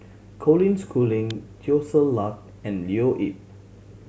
Colin Schooling Teo Ser Luck and Leo Yip